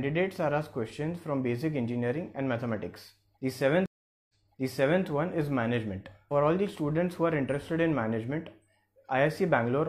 candidates are asked questions from basic engineering and mathematics. The seventh one is management. For all the students who are interested in management, IISc Bangalore